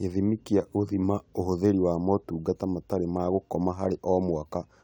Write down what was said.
Gĩthimi kĩa gũthima ũhũthĩri wa motungata matarĩ ma gũkoma harĩ o mwaka